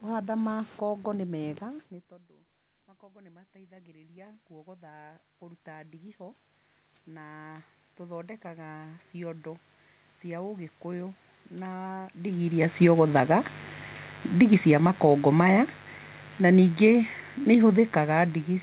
Kũhanda makongo nĩ mega nĩ tondũ, makongo nĩ mateithagĩrĩria kuogotha, kũruta ndigi ho na tũthondekaga ciondo cia ũgĩkũyũ na ndigi iria ciogothaga, ndigi cia makongo maya, na ningĩ nĩ ihũthĩkaga ndigi ici